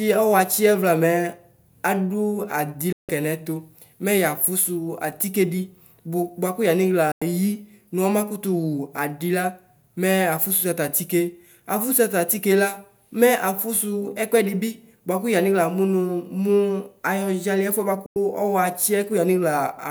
ɔwɔ atsiɛvla mɛ adʋ adila kɛ nɛtʋ. Mɛ yafusu atikedi buaku yanixla eyi nu ɔmakutu adila mɛ afusu ɔtatike, afusu ɔtatike la mɛ afusu ɛkʋɛdi bi buaku yanixla amumu mu ayɔjali ɛfuɛ buaku ɔwɔ atsiɛ ku nanyixla